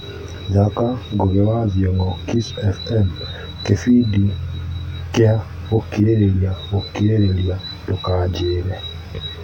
thaaka Ngũgĩ wa thiong'o kiss f.m kĩbindi kĩa gũkirĩrĩria gũkirĩrĩria ndũkanjĩre